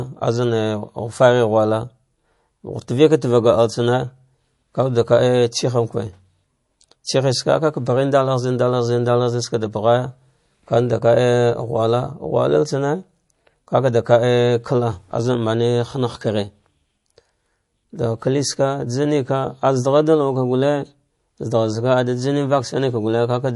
ane fari slula tavika tava altsane kawuda keah tsiha nkwe, tsihe isaka ndala ghze ndalaghze skada paghaya kanda yea ghula ghuhh tsame kaka da ka a kalla azam mene hana hakare da kulitsa janika azdara ghatr da lauwa ka gulle zadargharza ada janine nvasune ka gulle ka